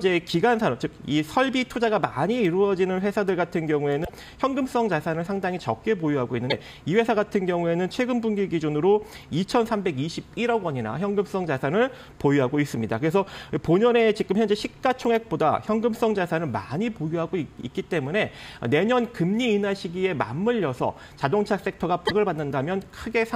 이제 기간 산업, 즉 이 설비 투자가 많이 이루어지는 회사들 같은 경우에는 현금성 자산을 상당히 적게 개 보유하고 있는데 이 회사 같은 경우에는 최근 분기 기준으로 2,321억 원이나 현금성 자산을 보유하고 있습니다. 그래서 본연의 지금 현재 시가총액보다 현금성 자산을 많이 보유하고 있, 기 때문에 내년 금리 인하 시기에 맞물려서 자동차 섹터가 부각을 받는다면 크게